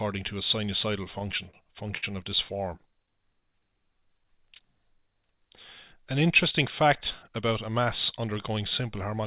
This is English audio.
according to a sinusoidal function, function of this form. An interesting fact about a mass undergoing simple harmonic